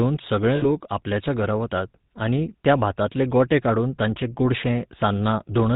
घेवून सगळे लोक आपल्याच्या घरा वतात आनी त्या भातांतले गोटे काडून ताचें गोडशें, सान्नां, धोणसबी